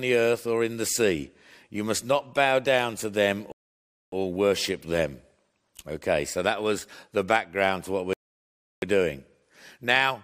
the earth or in the sea. You must not bow down to them or worship them. Okay, so that was the background to what we're doing. Now,